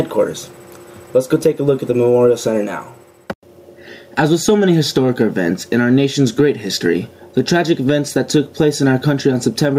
headquarters. Let's go take a look at the Memorial Center now. As with so many historic events in our nation's great history, the tragic events that took place in our country on September